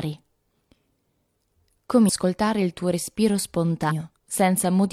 Comincia ascoltare il tuo respiro spontaneo, senza